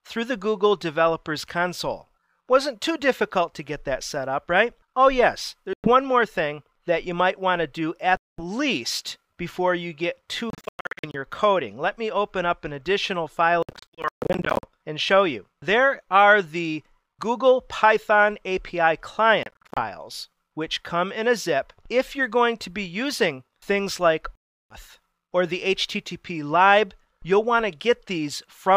through the Google Developers Console. Wasn't too difficult to get that set up, right? Oh, yes, there's one more thing that you might want to do at least before you get too far in your coding. Let me open up an additional File Explorer window and show you. There are the Google Python API client files, which come in a zip. If you're going to be using things like OAuth or the HTTP lib You'll want to get these from